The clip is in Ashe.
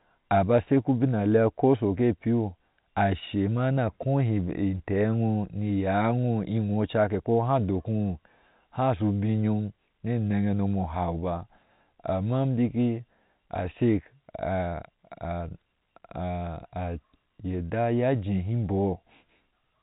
Aba shek ubin alea ko kepi ashe ma na kohi inter wɔɔ iyaa wɔɔ inwɔ ucake ko ha dokiwŋ haske ubin yom a hav ba, amma bna a shau a a yedda ya dehibɔɔ